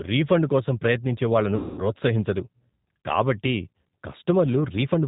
refund కోసం ప్రయత్నించే వాళ్ళను ప్రోత్సహించదు కాబట్టి కస్టమర్లు రిఫండ్